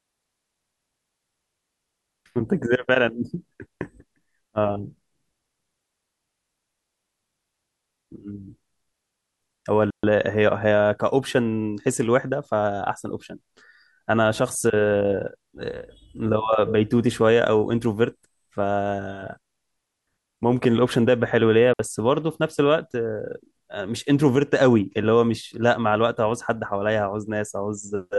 انت كده فعلا اه مم. هو ال... هي هي كاوبشن حيث الوحده فاحسن اوبشن انا شخص آه، آه، اللي هو بيتوتي شويه او انتروفيرت فممكن الاوبشن ده يبقى حلو ليا بس برضه في نفس الوقت آه، آه، مش انتروفيرت قوي اللي هو مش لا مع الوقت هعوز حد حواليا هعوز ناس هعوز